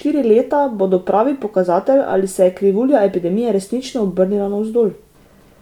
štiri leta bodo pravi pokazatelj, ali se je krivulja epidemije resnično obrnila navzdol.